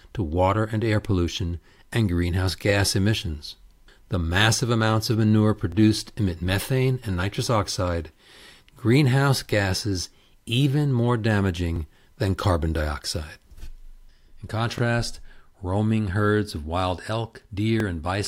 to water and air pollution and greenhouse gas emissions. The massive amounts of manure produced emit methane and nitrous oxide, greenhouse gases even more damaging than carbon dioxide. In contrast, roaming herds of wild elk, deer, and